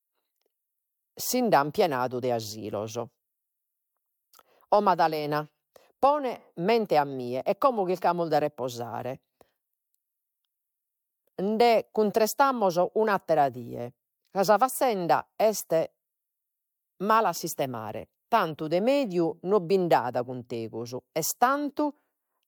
si nd'an pienadu de asilos. O Madalena, pone mente a mie, e como chilcamus de reposare, nde cuntrestamus un'attera die ca sa faccenda est mala a sistemare, tantu de mediu no bind'at cun tegus, est tantu